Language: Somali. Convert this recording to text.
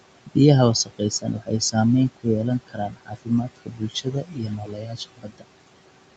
Biyaha wasakhaysan waxay saameyn ku yeelan karaan caafimaadka bulshada iyo nooleyaasha badda.